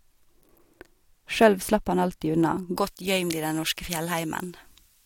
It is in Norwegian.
Sjølv slapp han alltid unna , godt gøymd i den norske fjellheimen.